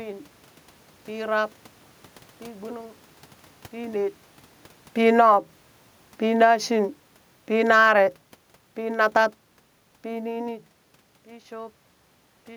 kwin, pii rab, pii gbunung, pii net, pii nub, pii nashin, pii naree, pii natat, pii ninit, pii shub, pii